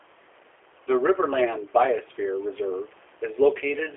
The Riverland Biosphere Reserve is located